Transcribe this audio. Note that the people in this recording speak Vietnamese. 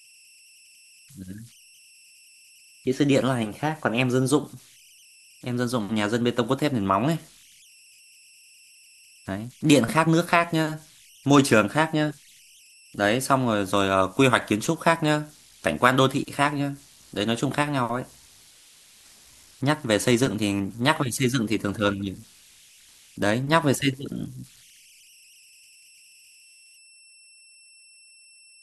Đấy. Kỹ sư điện là ngành khác, còn em dân dụng, em dân dụng nhà dân bê tông cốt thép nền móng ấy. Đấy. Điện khác, nước khác nhá, môi trường khác nhá. đấy xong rồi rồi ờ, quy hoạch kiến trúc khác nhá cảnh quan đô thị khác nhá đấy nói chung khác nhau ấy nhắc về xây dựng thì nhắc về xây dựng thì thường thường những- đấy nhắc về xây dựng